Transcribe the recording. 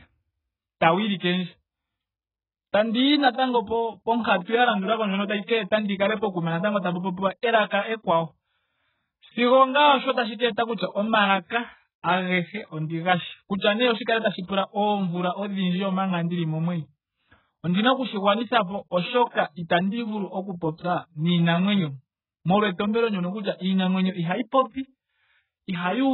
ta wilikendje. Tandiyi natango po- ponkatu ya landulako ndjoka tayi ka eta ndi kale pokuma natanggo tapu popiwa elaka ekwawo. sigo osho ngaa tashi ka eta kutya omalaka agehe ondiga shi. Kutya nee oshi kale tashi pula oomvula odhindji omanga ndili momwenyo ondina okushi gwanithapo oshoka itandi vulu oku popya niinamwenyo molwa etompelo ndyono kutya iinamwenyo ihayi popi. ihayi